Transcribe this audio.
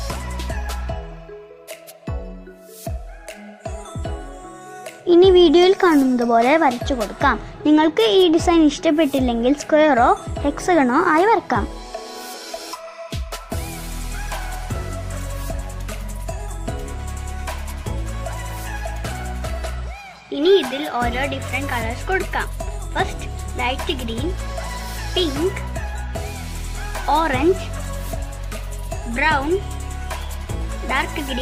ഇനി വീഡിയോയിൽ കാണുന്നത് പോലെ വരച്ചു കൊടുക്കാം നിങ്ങൾക്ക് ഈ ഡിസൈൻ ഇഷ്ടപ്പെട്ടില്ലെങ്കിൽ സ്ക്വയറോ ഹെക്സഗണോ ആയി വരക്കാം इन्हीं दिल और डिफरेंट कलर्स കൊടുക്കാം first light green pink orange brown dark